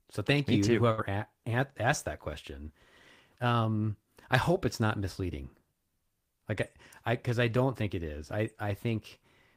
So thank Me you whoever a- a- asked that question. Um, I hope it's not misleading. Like I, because I, I, don't think it is. I, I think